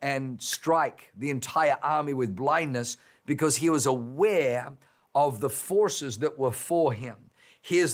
and strike the entire army with blindness because he was aware of the forces that were for him. Here's